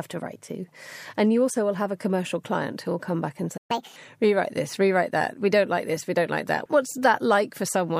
have to write to? And you also will have a commercial client who will come back and say, rewrite this, rewrite that. We don't like this, we don't like that. What's that like for someone